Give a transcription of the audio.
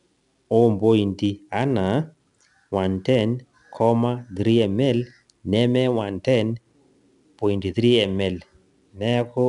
oompointi anaa (110,3mL neme 110.3mL) neeku